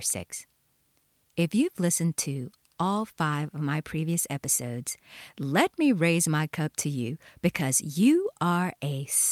six. If you've listened to all five of my previous episodes, let me raise my cup to you because you are a